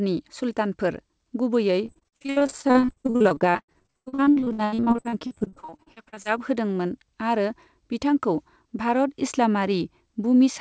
सुल्तानफोर, गुबैयै फिर'जशाह तुगलकआ गोबां लुनाय मावथांखिफोरखौ हेफाजाब होदोंमोन आरो बिथांखौ भारत इस्लामारि बुमिसारनि